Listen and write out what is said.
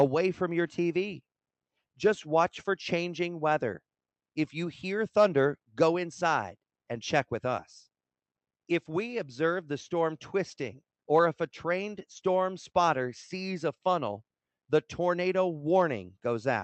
away from your TV? Just watch for changing weather. If you hear thunder, go inside and check with us. If we observe the storm twisting, or if a trained storm spotter sees a funnel, the tornado warning goes